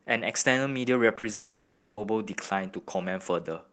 an external media representative Noble declined to comment further